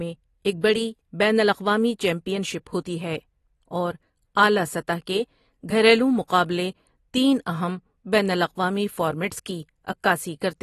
میں ایک بڑی بین الاقوامی چیمپئن شپ ہوتی ہے، اور اعلیٰ سطح کے گھریلو مقابلے تین اہم بین الاقوامی فارمیٹس کی عکاسی کرتے